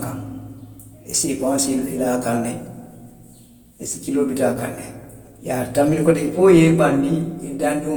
kaŋ. Ifaŋ si kiloo laa haŋ, i si kiloo biti a kaŋ ne. i ye a tanbindi koteŋ fo i ye i bandii, i ye daandiŋo